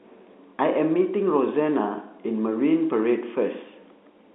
I am meeting Roxanna in Marine Parade first